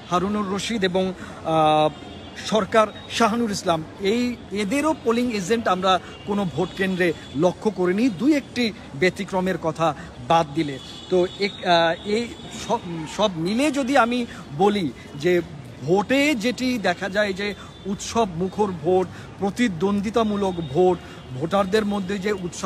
হারুনুর রশিদ এবং সরকার শাহানুর ইসলাম এই এদেরও পোলিং এজেন্ট আমরা কোনো ভোট কেন্দ্রে লক্ষ্য করিনি দুই একটি ব্যতিক্রমের কথা বাদ দিলে তো এই সব সব মিলে যদি আমি বলি যে ভোটে যেটি দেখা যায় যে উৎসব মুখর ভোট প্রতিদ্বন্দ্বিতামূলক ভোট ভোটারদের মধ্যে যে উৎসাহ